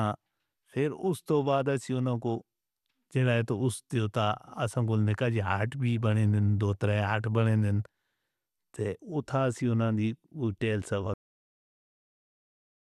پھر اس تو بعد اس ہی انہاں کو، جیڑے تو اس دے اوہ تاں، اس ہم کوڑ نکا جی ہاٹ بھی بنے دے، دو ترے ہاٹ بنے دے۔ تے اتھا اس ہی انہاں دی ٹیل صفحہ